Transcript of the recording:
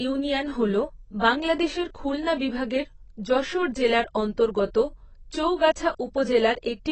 union হল বাংলাদেশের খুলনা বিভাগের যশোর জেলার অন্তর্গত চৌগাছা উপজেলার একটি